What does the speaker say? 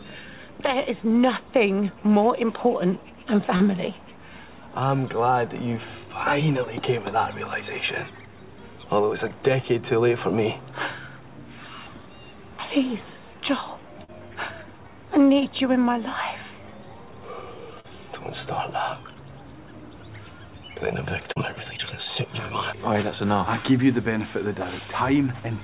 There is nothing more important than family. I'm glad that you finally came to that realization. Although it's a decade too late for me. Please, Joel. I need you in my life. Don't start that. Playing the victim, it really doesn't suit Aye, that's enough. I give you the benefit of the doubt, time and